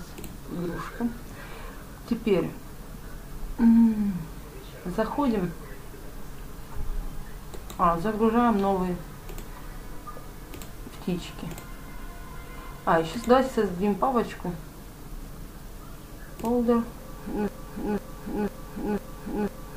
игрушка. Теперь заходим а, загружаем новые птички. А, еще давайте создадим папочку. Folder. Назовем